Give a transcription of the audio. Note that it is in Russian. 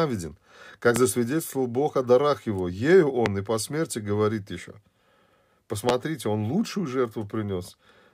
праведен, как засвидетельствовал Бог о дарах его. Ею он и по смерти говорит еще. Посмотрите, он лучшую жертву принес.